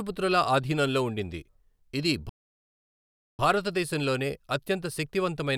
రాజపుత్రుల ఆధీనంలో ఉండింది, ఇది భారతదేశంలోనే అత్యంత శక్తివంతమైన